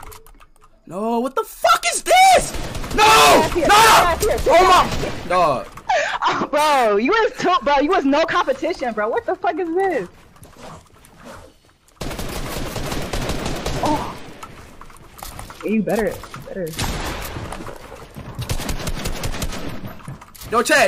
No, what the fuck is this? No! No! Oh my! Dog. Oh, bro, you was too, bro. You was no competition, bro. What the fuck is this? Oh. you better, you better. Yo, Chat,